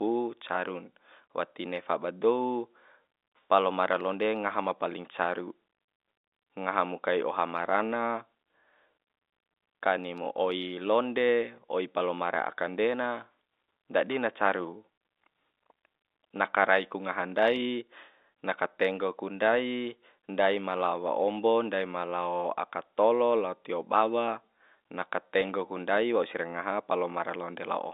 pu caru na wati nefa ba dou palumara londe ngaha ma paling caru ngaha mu kai oha ma rana kani mu oi londe oi palomara akande na ndadi na caru na karai ku ngaha ndai na katenggo ku ndai ndai ma lao awa ombo ndai ma lao aka tolo lao tio bawa na ka tenggo ku ndai wa'u si ra ngaha palomara londe lao